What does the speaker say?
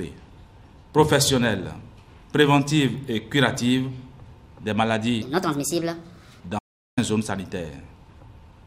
professionnelle, préventive et curative des maladies non transmissibles dans zones sanitaires.